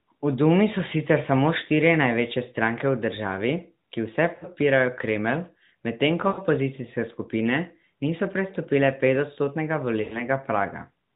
V dumi so sicer samo štiri največje stranke v državi, ki vse podpirajo Kremelj, medtem ko opozicijske skupine niso prestopile petodstotnega volilnega praga.